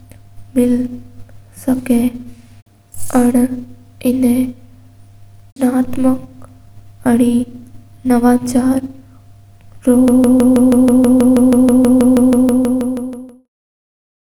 बढ़ या करै ह और सब लोगा